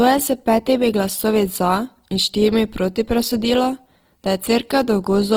je s petimi glasovi za in štirimi proti presodilo, da je Cerkev do gozdov